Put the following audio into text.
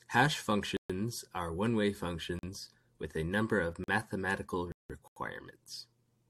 Hash functions are one-way functions with a number of mathematical requirements.